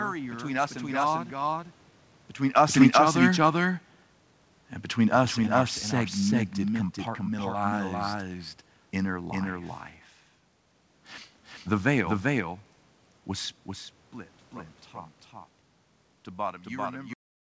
barrier between us and God, between us and each other, and between us and our segmented, compartmentalized inner life. The veil was split from top to bottom. You remember